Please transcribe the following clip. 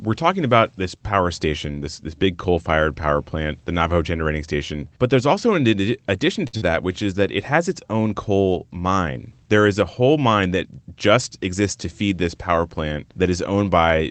we're talking about this power station, this this big coal-fired power plant, the Navajo Generating Station. But there's also an addition to that, which is that it has its own coal mine. There is a whole mine that just exists to feed this power plant that is owned by